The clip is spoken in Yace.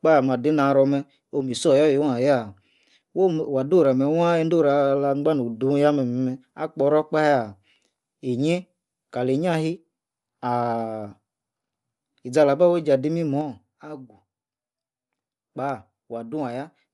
ahmeh adei narror meh, omisor-yor-yone ayah? Wom-waah dorameh wah eindo roru alah gban-no dun yah meh-meh-meh akporor okpahe? Inyi kali-inyi ahi, aaah, iza laba wueijei adi mimor, agu kpah wah dun ayah